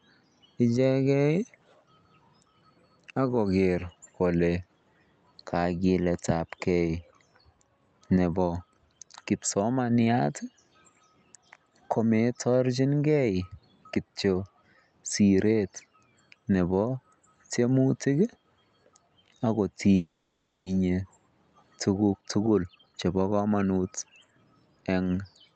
icheken ak koker kolee kakiletabke nebo kipsomaniat komoitorchinge kitio siret nebo tiemutik ak kotinye tukuk tukul chebo komonut en